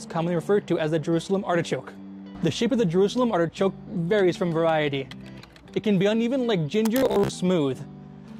is commonly referred to as the Jerusalem artichoke. The shape of the Jerusalem artichoke varies from variety. It can be uneven like ginger or smooth.